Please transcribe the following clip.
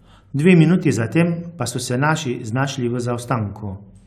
Dve minuti zatem pa so se naši znašli v zaostanku.